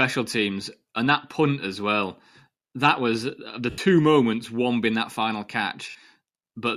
special teams and that punt as well. That was uh, the two moments, one being that final catch, but